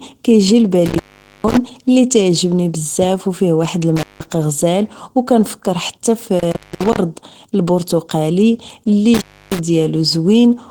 كيجي لبالي اللي تيعجبني بزاف و فيه واحد المداق غزال و كنفكر حتى ف الورد البرتقالي اللي ديالو زوين